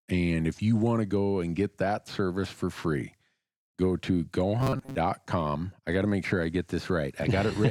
And if you want to go and get that service for free, go to gohunt.com. I got to make sure I get this right. I got it written